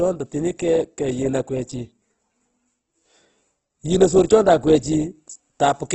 tani keghin akwechi nginoy sorcgonta akwechi iii tapukechi